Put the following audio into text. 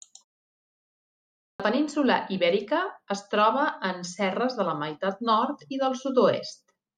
península Ibèrica es troba en serres de la meitat nord i del sud-oest.